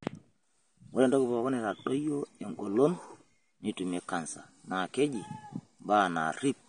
Ore entoki pookin naitadoyio engolon nitumie kansa naa keji mbaa naarip